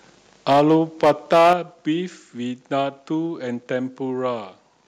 Alu Beef Vindaloo and Tempura